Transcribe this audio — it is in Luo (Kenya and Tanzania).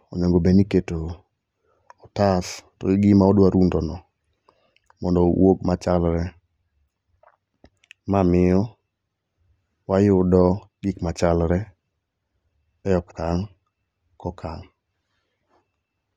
onego bed ni iketo otas to gima odwa rundono mondo owuog machalre. Ma miyo wayudo gik machalre e okang' kokang'.